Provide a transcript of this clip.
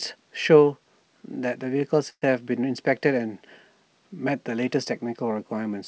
show that the vehicles have been inspected and met the latest technical requirements